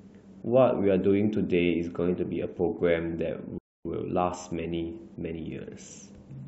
what we're doing today is going to be a program that will last many many years